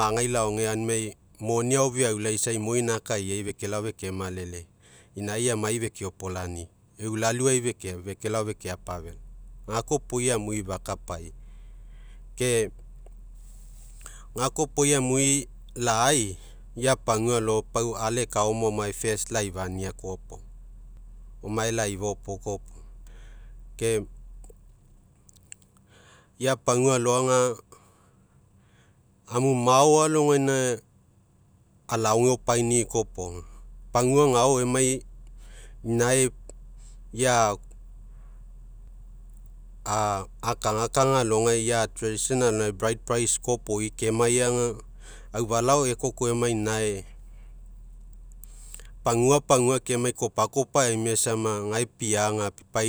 magai laoge, aunimai, moni agao feaulaisa, imoi egainai akaiai, fekelao feke malele, inai amai fekeopolani'i. Ei ulaluai fekelao fekeapa velo. Gekoa opoi amui fakapai, ke gakoa opoi amui lai, ia pagua ale pau ala ekaoma mo laifania koa opoga, omae laifa koa opoga. Ke ia'a pagua aloaga, amu mao alogaina alaoge opainikoa opoga. Pagua agao emai, inae ia akagakaga alogai, ia alogai koa opoi kemai aga, aufalao ekoko emai inae, pagua, pagua kemai kopakopa emia sama, gae piaga, pipaini